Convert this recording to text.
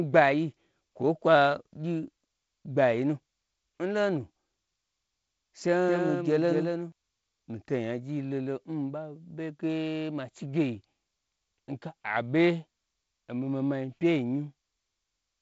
gbayi kwoye kwagyi gbayinu nlonu she migye lonu mi tei nyagyi lolon n mi ɓa ɓege machige nge abe omi mama nyi pyei nyi